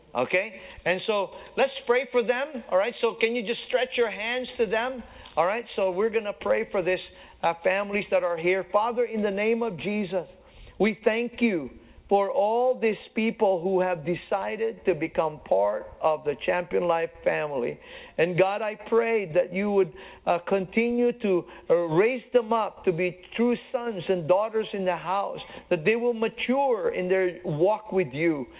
Okay? And so let's pray for them. All right? So can you just stretch your hands to them? All right? So we're going to pray for this uh, families that are here. Father, in the name of Jesus, we thank you for all these people who have decided to become part of the Champion Life family. And God, I pray that you would uh, continue to uh, raise them up to be true sons and daughters in the house, that they will mature in their walk with you.